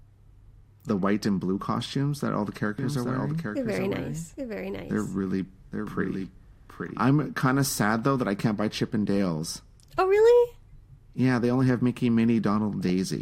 The white and blue costumes that all the characters are wearing. They're very nice. They're really pretty. I'm kind of sad though that I can't buy Chip and Dale's. Oh, really? Yeah, they only have Mickey, Minnie, Donald, Daisy.